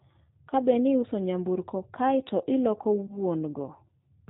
Kabedni iuso nyamburko kae to iloko wuon go